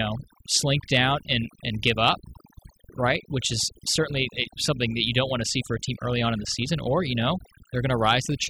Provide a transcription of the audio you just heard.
know slink down and and give up, right? Which is certainly a, something that you don't want to see for a team early on in the season. Or you know they're going to rise to the